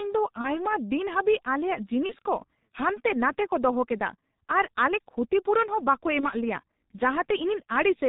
ᱫᱚ ᱟᱭᱢᱟ ᱫᱤᱱ ᱦᱟᱹᱵᱤᱡᱽ ᱟᱞᱮᱭᱟᱜ ᱡᱤᱱᱤᱥ ᱠᱚ ᱦᱟᱱᱛᱮ ᱱᱟᱛᱮ ᱠᱚ ᱫᱚᱦᱚ ᱠᱮᱫᱟ ᱟᱨ ᱟᱞᱮ ᱠᱷᱩᱛᱤᱯᱩᱨᱩᱱ ᱦᱚᱸ ᱵᱟᱠᱚ ᱮᱢᱟᱜ ᱞᱮᱭᱟ, ᱡᱟᱦᱟᱸᱛᱮ ᱤᱧᱤᱧ ᱟᱹᱲᱤᱥ